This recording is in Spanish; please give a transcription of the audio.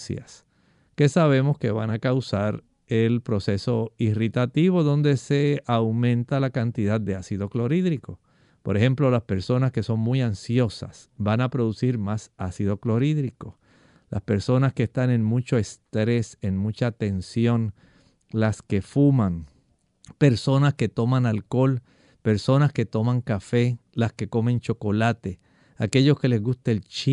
que sabemos que van a causar el proceso irritativo donde se aumenta la cantidad de ácido clorhídrico. Por ejemplo, las personas que son muy ansiosas van a producir más ácido clorhídrico. Las personas que están en mucho estrés, en mucha tensión, las que fuman, personas que toman alcohol, personas que toman café, las que comen chocolate, aquellos que les gusta el